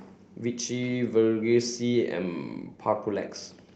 Vichy Vagisil and Papulex